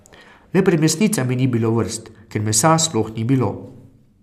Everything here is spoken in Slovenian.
Le pred mesnicami ni bilo vrst, ker mesa sploh ni bilo.